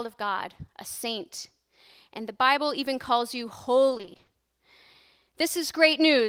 of God, a saint. And the Bible even calls you holy. This is great news